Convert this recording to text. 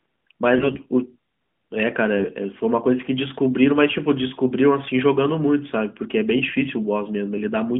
Mas o, é, cara, é- é- foi uma coisa que descobriram, mas, tipo, descobriram assim jogando muito, sabe? Porque é bem difícil o boss mesmo. Ele dá muito